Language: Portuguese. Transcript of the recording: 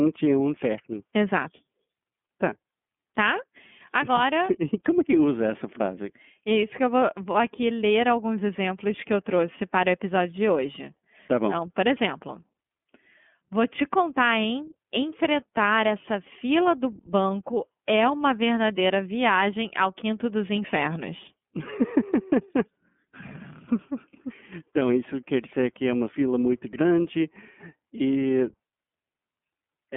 quente é um inferno. Exato. Tá. Tá? Agora. Como é que usa essa frase? Isso que eu vou, vou aqui ler alguns exemplos que eu trouxe para o episódio de hoje. Tá bom. Então, por exemplo, vou te contar, hein? Enfrentar essa fila do banco é uma verdadeira viagem ao quinto dos infernos. então, isso quer dizer que é uma fila muito grande e